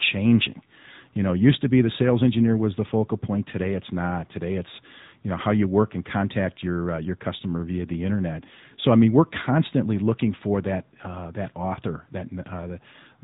changing. You know, used to be the sales engineer was the focal point. Today, it's not. Today, it's you know how you work and contact your uh, your customer via the internet. So I mean, we're constantly looking for that uh, that author, that uh,